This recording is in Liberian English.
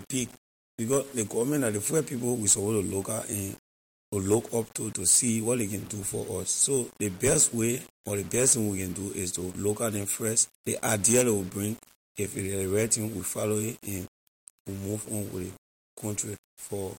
big because ley government la first people suppose to looka and to look up to to see what ley can do for us so ley best way or ley best one we can do is to looka neh first ley idea ley will bring if a ley right thing we follow a and we move on with ley country forward